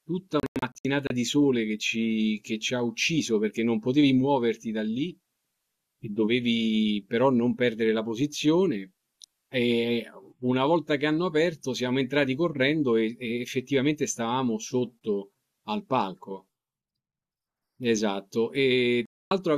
tutta una mattinata di sole che ci, che ci ha ucciso perché non potevi muoverti da lì e dovevi però non perdere la posizione. E una volta che hanno aperto siamo entrati correndo e, e effettivamente stavamo sotto al palco. Esatto, e tra l'altro